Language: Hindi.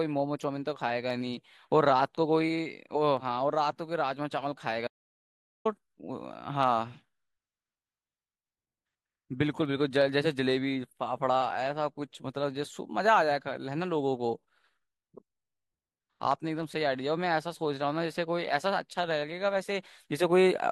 कोई मोमो चाउमीन तो खाएगा नहीं और रात को कोई ओ हाँ और रात को कोई राजमा चावल खाएगा वो- हाँ बिल्कुल बिल्कुल ज- जैसे जलेबी फाफड़ा ऐसा कुछ मतलब जैसे सु- मजा आ जाएगा है ना लोगों को आपने एकदम सही आइडिया मैं ऐसा सोच रहा हूँ ना जैसे कोई ऐसा अच्छा लगेगा वैसे जैसे कोई